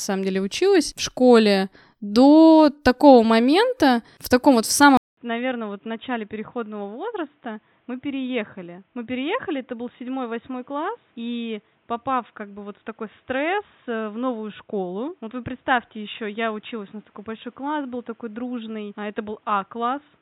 самом деле училась в школе до такого момента, в таком вот в самом, наверное, вот начале переходного возраста, мы переехали. Мы переехали, это был седьмой-восьмой класс, и попав как бы вот в такой стресс, э, в новую школу. Вот вы представьте еще, я училась, у нас такой большой класс был, такой дружный, а это был А-класс,